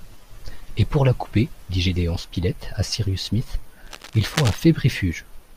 Et pour la couper, dit Gédéon Spilett à Cyrus Smith, il faut un fébrifuge